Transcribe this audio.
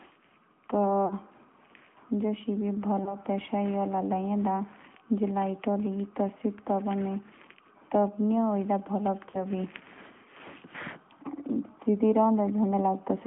जेतुक हमे डोकरे पुडे बौ ए।